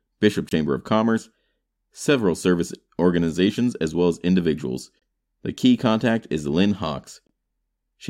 Bishop Chamber of Commerce, several service organizations, as well as individuals. The key contact is Lynn Hawks. She